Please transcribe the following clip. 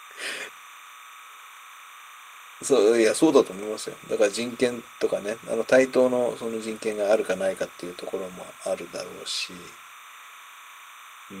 そう、いや、そうだと思いますよ。だから人権とかね、あの対等のその人権があるかないかっていうところもあるだろうし、う